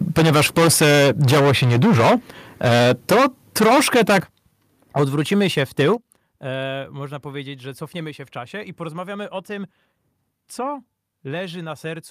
ponieważ w Polsce działo się niedużo, to troszkę tak odwrócimy się w tył e, można powiedzieć, że cofniemy się w czasie i porozmawiamy o tym, co leży na sercu